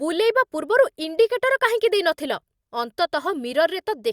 ବୁଲେଇବା ପୂର୍ବରୁ ଇଣ୍ଡିକେଟର କାହିଁକି ଦେଇନଥିଲ? ଅନ୍ତତଃ ମିରର୍‌ରେ ତ